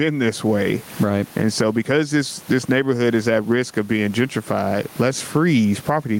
been this way. Right. And so because this this neighborhood is at risk of being gentrified, let's freeze property